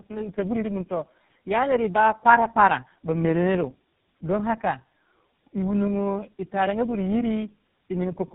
sapma mun ya ner wu ba wai kwara kwara ba meneyiro yi wunongoa yi taranga buriyiri yi ninga